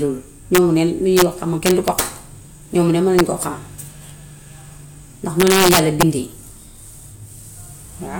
loolu, ñoomu neen xam nga li ñuy wax kenn du ko. Ñoomu neen man nañ koo xam ndax noon la leen yàlla bindee. Waaw